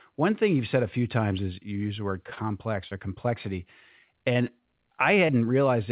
One thing you've said a few times is you use the word complex or complexity. And I hadn't realized